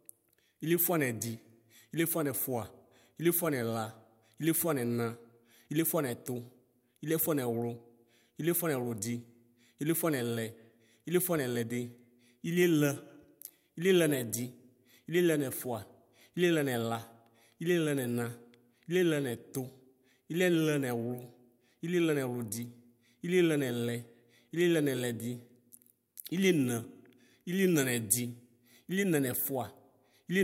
iliefʋa iliefʋa nɛdi ilefua nɛfʋa iliefʋa nɛla iliefʋa nɛna iliefʋa nɛtʋ iliefʋa nɛwlʋ iliefʋa nɛwlʋdi iliefʋa nɛlɛ iliefʋa nɛlɛdi iliela iliela nɛdi iliela nɛfʋa iliela nɛla iliela nɛnɛ iliela nɛtʋ iliela nɛwlʋ iliela nɛwlʋdi iliela nɛlɛ iliela nɛlɛdi iliena iliena nɛdi iliena nɛfʋa iliena